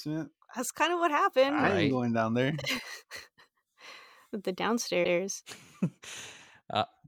basement. That's kind of what happened. I right. ain't going down there. the downstairs. uh,